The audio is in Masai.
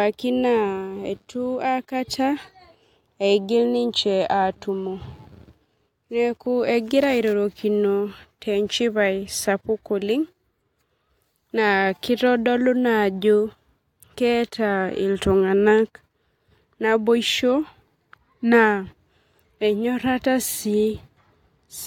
ebaki ntu aikata igil atumo egira airorokino tenchipae sapuk oleng na kitadolu naa ajo keeta iltunganak naboisho na enyorara sii